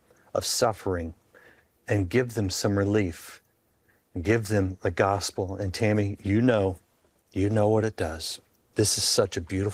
of suffering and give them some relief. Give them the gospel. And Tammy, you know, you know what it does. This is such a beautiful